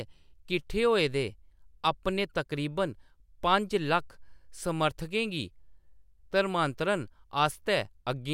किट्ठे होए दे अपने तकरीबन पंज लक्ख समर्थकें गी धर्मांतरण आस्तै अग्गें